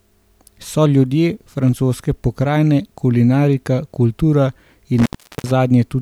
So ljudje, francoske pokrajine, kulinarika, kultura navsezadnje